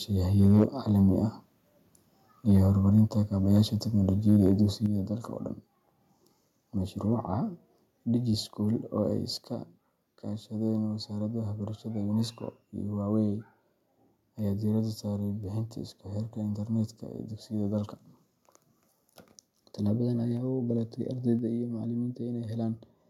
yeeshay hay’ado caalami ah, iyo horumarinta kaabayaasha tignoolajiyada ee dugsiyada dalka oo dhan. Mashruuca DigiSchool, oo ay iska kaashadeen Wasaaradda Waxbarashada, UNESCO, iyo Huawei, ayaa diiradda saaray bixinta isku xirka internet-ka ee dugsiyada dalka. Tallaabadan ayaa u oggolaatay ardayda iyo macallimiinta inay helaan